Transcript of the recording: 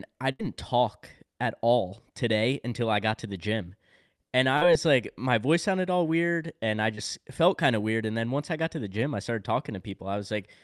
i didn't talk at all today until i got to the gym and I was like, my voice sounded all weird, and I just felt kind of weird. And then once I got to the gym, I started talking to people. I was like,